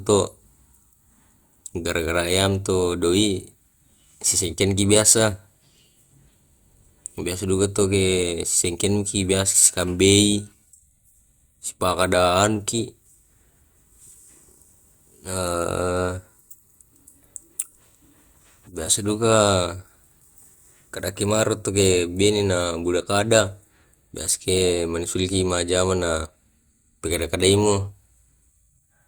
to gara-gara yam to doi si sengkean ki biasa biasa duka to ke si sengkean ki biasa si kambei si pakada anu ki biasa duka kadake maro to ke bene na buda kada biasa ke mane sule ki majama na pakada-kadai mo